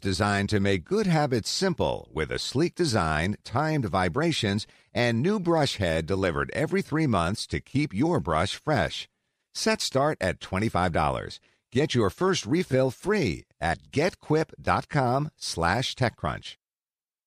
designed to make good habits simple with a sleek design, timed vibrations, and new brush head delivered every three months to keep your brush fresh. Sets start at $25. Get your first refill free at getquip.com slash techcrunch.